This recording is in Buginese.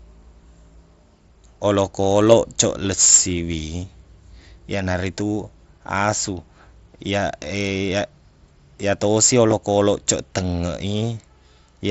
Olokkoloq coqlessiwi iyana ritu asu iya ya- iyatosi olokkoloq coqtengnge i